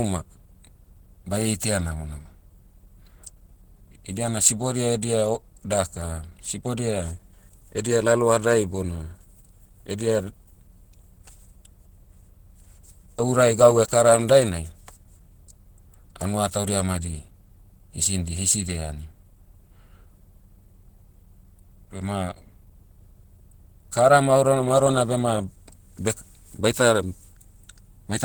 ma, bae itaia namo namo. Idia na sibodia edia o- daka, sibodia, edia lalohadai bona, edia- urai gau ekaram dainai, hanua taudia madi, hisindi- hiside ani. Bema, kara maoron- maorona bema, bek- baita, baita